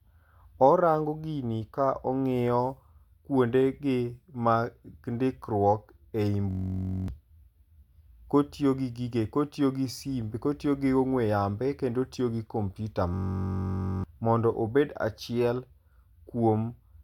Orango gini ka ongi'yo kuonde gi mag ndikruok ei Kotiyo gi gige, kotiyo gi simbe, kotiyo gi ong'we yambe, kendo otiyo gi kompiuta Mondo obed achiel kuom